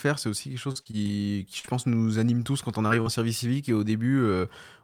faire, c'est aussi quelque chose qui, je pense, nous anime tous quand on arrive en service civique. Et au début, euh,